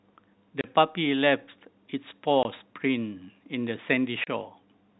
the puppy left its paws print in the sandy shore